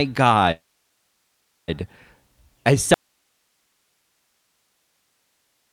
God. As someone